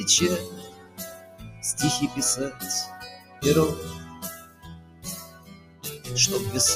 стихи писать перо Чтоб весной